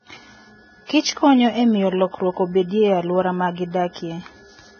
Kich konyo e miyo lokruok obedie e alwora ma gidakie.